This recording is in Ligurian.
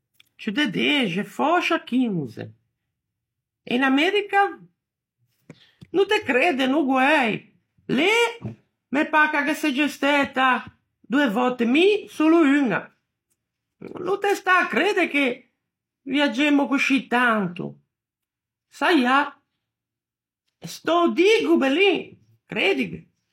"Ciù de dexe, fòscia chinze". "E in America?". "No te credde, no guæi. Lê, me pâ che a ghe segge anæta doe vòtte, mi solo uña. No te stâ à credde che viagemmo coscì tanto". "Saià!". "E se t'ô diggo, bellin, creddighe!".